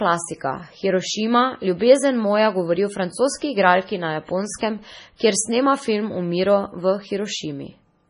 klasika Hirošima, ljubezen moja govori o francoski igralki na Japonskem, kjer snema film o miru v Hirošimi.